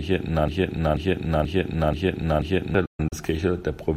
nannte Landeskirche der Provinz